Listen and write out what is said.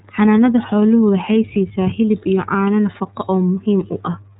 Xanaanada xooluhu waxay siisaa hilib iyo caano nafaqo oo muhiim u ah.